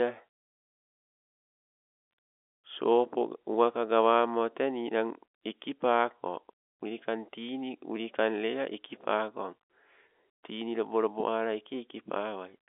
sopo uwaka gawamo te ninang ikipako ulikan tini ulikang lea ikipako. Tini lobo ala iki iki pawai,